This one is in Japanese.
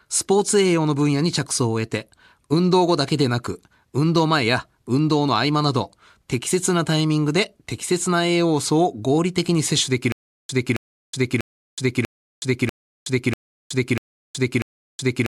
スポーツ栄養の分野に着想を得て、運動後だけでなく、運動前や運動の合間など、適切なタイミングで適切な栄養素を合理的に摂取でき